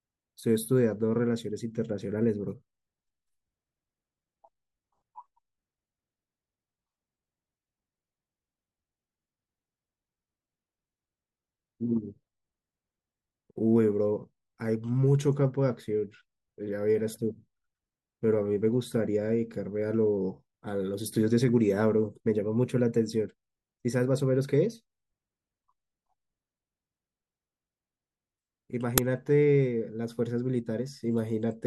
Estoy estudiando relaciones internacionales, bro. Mm. Uy, bro, hay mucho campo de acción, ya vieras tú. Pero a mí me gustaría dedicarme a, lo, a los estudios de seguridad, bro. Me llama mucho la atención. ¿Y sabes más o menos qué es? Imagínate las fuerzas militares, imagínate